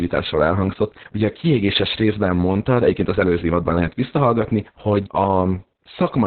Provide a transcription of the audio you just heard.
produktivitásról elhangzott, ugye a kiégéses részben mondtad, egyébként az előző évadban lehet visszahallgatni, hogy a szakmai